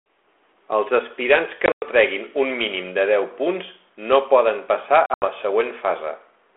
Els aspirants que no treguin un mínim de deu punts no poden passar a la següent fase.